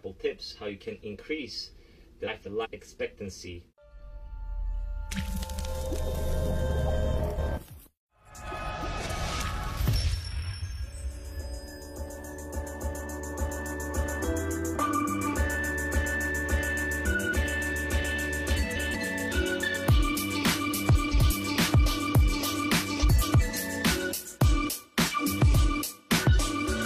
tips how you can increase the life expectancy